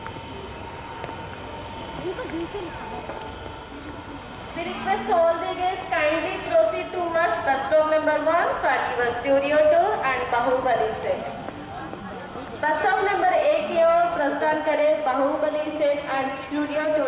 We request all the guests kindly proceed to march Bastro number 1, Carnival Studio two, and Bahubali से बस number 1 की ओर प्रस्थान Bahubali Baahubali and studio